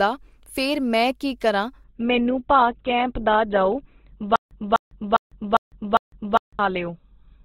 ਫੇਰ ਮੈ ਕੀ ਕਰਾਂ ਮੈਨੂੰ ਭਾ ਕੈਂਪ ਦਾ ਜਾਓ ਖਾ ਲਿਓ.